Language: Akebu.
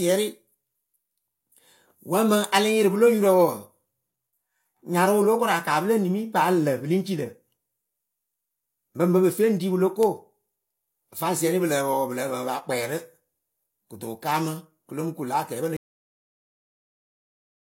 sɩsɩɛrɩ wǝ mɨŋ alɨŋ yɩrɩ pɨlo yurǝ wɔɔ, nyarʊ wɨ lóo koru aka pɨle nimi paa lǝ paa pɨ lɨŋ ci lǝ. Bɨŋbɨ pɨ feŋ ɖi pɨlo ko pɨ faŋ sɩɛnɩ pɨ lǝ́ǝ pǝ wɔɔ, pɨ lǝ́ǝ pǝ pɨ pa kpɛ rɨ. Kɨto wɨ kaamǝ kɨ lo mɨ kuŋ lǎ akɛɛpǝ le sɩsɩɛrɩ.